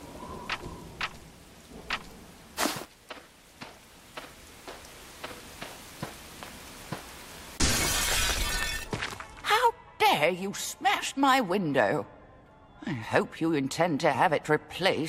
you smashed my window. I hope you intend to have it replaced.